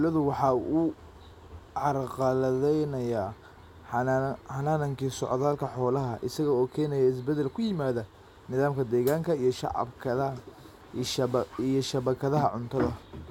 cimiladu waxa uu carqaladaynayaa hannaankii socdaalka xoolaha, isaga oo keenaya isbeddel ku yimaadda nidaamka deegaanka iyo shabakadaha cuntada.